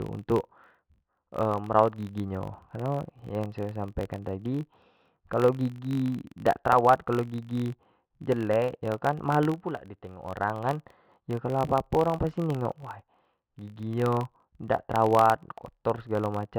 tu untuk merawat gigi nyo kareno yang sayo sampaikan tadi kalau gigi dak terawatt, kalau gigi jelek yo kan malu pula di tengok orang kan, yo kalau apo- apo orang pasti nengok, wai gigi nyo dak terawat kotor segalo macam,